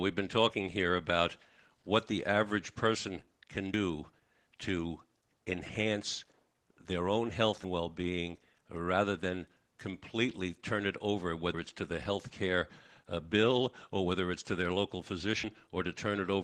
we've been talking here about what the average person can do to enhance their own health and well being rather than completely turn it over, whether it's to the health care uh, bill or whether it's to their local physician or to turn it